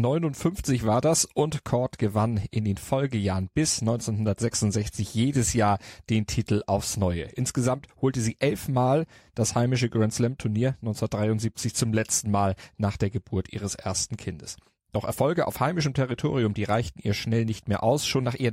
1959 war das und Cord gewann in den Folgejahren bis 1966 jedes Jahr den Titel aufs Neue. Insgesamt holte sie elfmal das heimische Grand Slam Turnier 1973 zum letzten Mal nach der Geburt ihres ersten Kindes. Doch Erfolge auf heimischem Territorium, die reichten ihr schnell nicht mehr aus. Schon nach ihren